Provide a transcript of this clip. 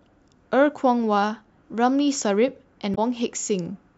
Er Kwong Wah Ramli Sarip and Wong Heck Sing